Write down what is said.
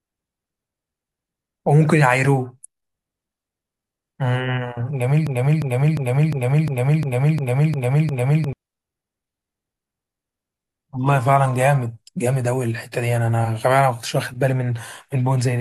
او ممكن يعيروه امم جميل والله فعلا جامد جامد أوي الحتة دي يعني أنا كمان ما كنتش واخد بالي من من بون زي